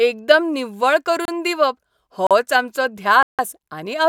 एकदम निव्वळ करून दिवप होच आमचो ध्यास आनी